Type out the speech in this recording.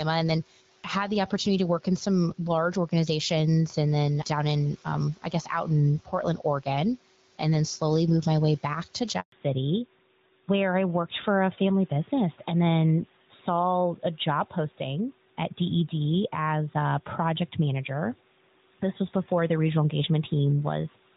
And then had the opportunity to work in some large organizations and then down in, um, I guess, out in Portland, Oregon, and then slowly moved my way back to Jeff City, where I worked for a family business and then saw a job posting at DED as a project manager. This was before the regional engagement team was